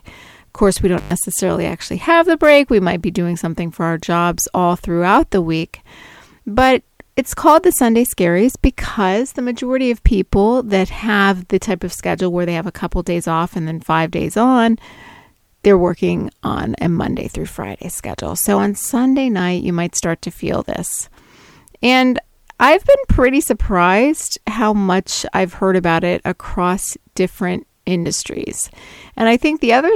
Of course, we don't necessarily actually have the break. We might be doing something for our jobs all throughout the week. But it's called the Sunday Scaries because the majority of people that have the type of schedule where they have a couple days off and then five days on, they're working on a Monday through Friday schedule. So on Sunday night, you might start to feel this. And I've been pretty surprised how much I've heard about it across different industries. And I think the other